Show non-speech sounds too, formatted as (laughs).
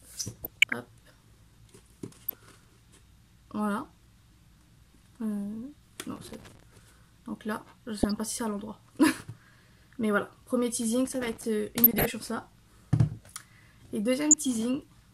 Hop. Voilà. Euh, non, c'est... Donc là, je sais même pas si c'est à l'endroit. (laughs) Mais voilà, premier teasing, ça va être euh, une vidéo sur ça. Et deuxième teasing,